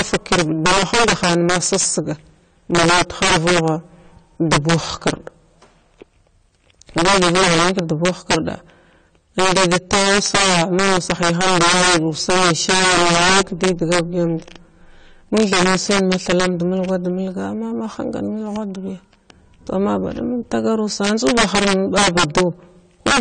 fafg kirvid ba ma hunga han ma ha stsga ha vulwhwa dubu hkrda vlgi vul wha nin kdbu hukuda indi da ta ussa mung nusa hiyahamdi yayag yssa mai shaya ama we kdidga vigamd mung tha nusin mathalamd mulwhad mulga amma na hungun mhwadgi amma badum in taga us adʒuba hr inba adu kuba